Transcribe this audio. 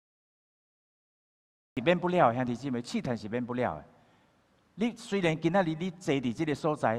免不了，兄弟姐妹，试探是免不了的。你虽然今仔日你坐伫即个所在，